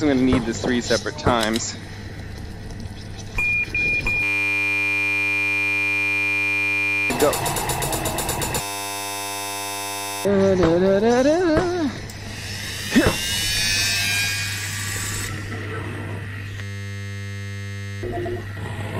I'm gonna need this three separate times. go. Da, da, da,